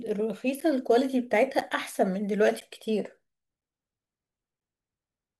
الرخيصه الكواليتي بتاعتها احسن من دلوقتي بكتير